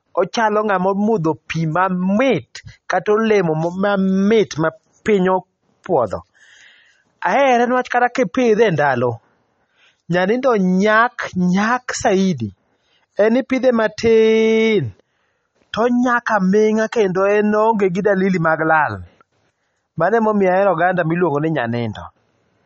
Ochalo ng'ama omodho pi mamit, kata olemo mamit ma piny opuodho. Ahere newach kata ka ipidhe e ndalo, nyanindo nyak, nyak saidi. En ipidhe matin to onyak aming'a kendo en oonge gi dalili mag lal. Mano ema omiyo ahero oganda ma iluongo ni nyanindo.